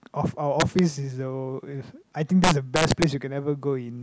of our office is the is I think this is the best place you can ever go in